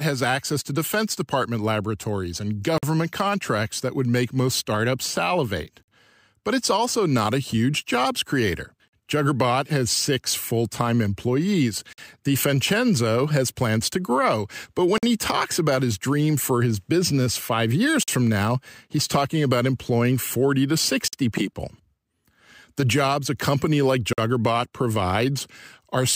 has access to Defense Department laboratories and government contracts that would make most startups salivate. But it's also not a huge jobs creator. Juggerbot has six full time employees. DiFincenzo has plans to grow, but when he talks about his dream for his business five years from now, he's talking about employing 40 to 60 people. The jobs a company like Juggerbot provides are